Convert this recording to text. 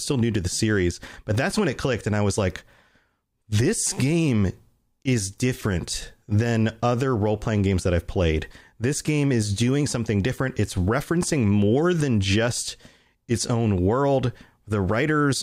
still new to the series, but that's when it clicked and I was like this game is different than other role-playing games that I've played. This game is doing something different. It's referencing more than just its own world. The writers